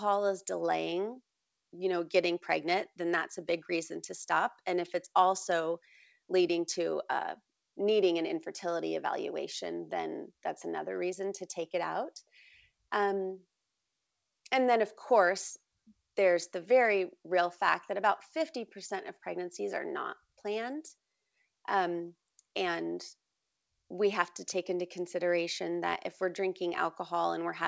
is delaying, you know, getting pregnant, then that's a big reason to stop. And if it's also leading to uh, needing an infertility evaluation, then that's another reason to take it out. Um, and then, of course, there's the very real fact that about 50% of pregnancies are not planned um, and we have to take into consideration that if we're drinking alcohol and we're